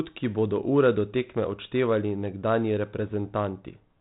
občutki bodo ure do tekme odštevali nekdanji reprezentanti?